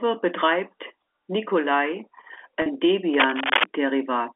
betreibt Nikolai ein Debian-Derivat.